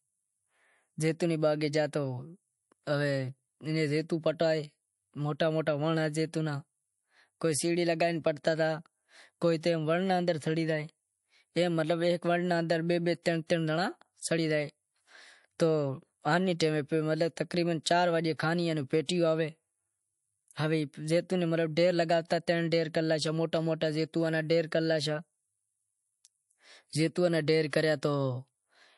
ٹنڈو الہیار سیں پسے آیا میرپور آیا اڈے انیں سیڑے سبزی منڈی اسپتال اوتریا پسے الوداع لیدہی کوئی میرپورخاص روں ہتو کوئی شیخ روں مہتو